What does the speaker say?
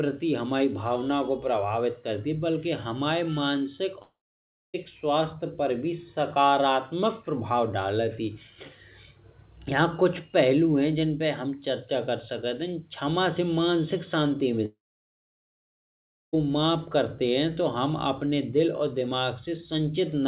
प्रति हमारी भावनाओं को प्रभावित करती है। बल्कि हमारे मानसिक स्वास्थ्य पर भी सकारात्मक प्रभाव डालत है। यह कुछ पहलू हैं जिनमें हम चर्चा कर सकते हैं क्षमा से मानसिक शांति मिलती को माफ करते हैं तो। हम अपने दिल और दिमाग से संचित